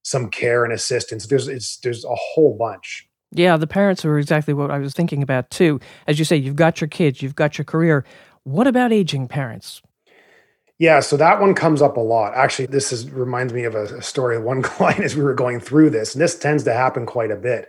some care and assistance. There's it's there's a whole bunch. Yeah, the parents are exactly what I was thinking about too. As you say, you've got your kids, you've got your career. What about aging parents? Yeah, so that one comes up a lot. Actually, this is reminds me of a, a story of one client as we were going through this, and this tends to happen quite a bit.